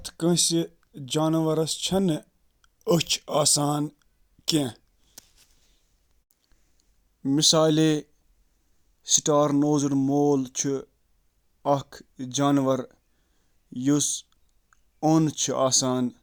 پرٛٮ۪تھ جانورَس چھنہٕ أچھ آسان۔ تقریباً نَمتھ شیٚیہِ, فیصد جانورن ہٕنٛز بادشٲہی منٛز چھِ آپٹیکل سسٹم